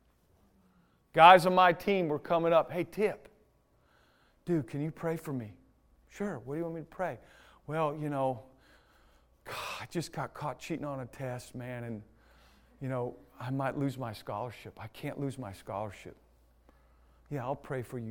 Guys on my team were coming up, hey, Tip, dude, can you pray for me? Sure, what do you want me to pray? Well, you know, God, I just got caught cheating on a test, man, and, you know, I might lose my scholarship. I can't lose my scholarship. Yeah, I'll pray for you,